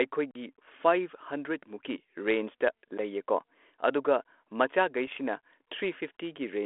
ꯑꯩꯈꯣꯏꯒꯤ five hundred ꯃꯨꯛꯀꯤ ꯔꯦꯟꯖꯗ ꯂꯩꯌꯦꯀꯣ ꯑꯗꯨꯒ ꯃꯆꯥꯒꯩꯁꯤꯅ ꯊ꯭ꯔꯤ ꯐꯤꯐꯇꯤꯒꯤ